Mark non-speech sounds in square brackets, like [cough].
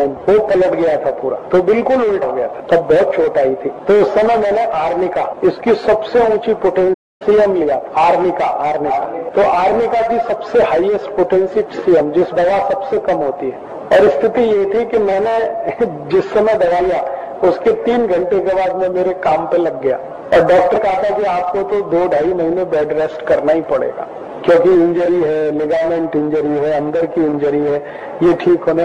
वो पलट गया था पूरा तो बिल्कुल उल्टा हो गया था तब बहुत चोट आई थी तो उस समय मैंने का इसकी सबसे ऊंची पोटेंसी सीएम लिया आर्मी का तो का की सबसे हाइएस्ट पोटेंसी सीएम जिसमें दवा सबसे कम होती है और स्थिति ये थी कि मैंने [laughs] जिस समय दवा लिया उसके तीन घंटे के बाद में मेरे काम पे लग गया और डॉक्टर कहा था कि आपको तो दो ढाई महीने बेड रेस्ट करना ही पड़ेगा क्योंकि इंजरी है लिगामेंट इंजरी है अंदर की इंजरी है ये ठीक होने